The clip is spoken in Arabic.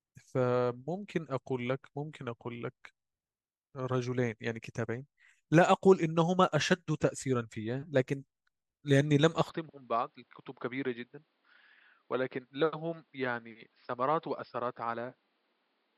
فممكن أقول لك ممكن أقول لك رجلين يعني كتابين لا أقول إنهما أشد تأثيرا في لكن لأني لم أختمهم بعد الكتب كبيرة جدا ولكن لهم يعني ثمرات وأثرات على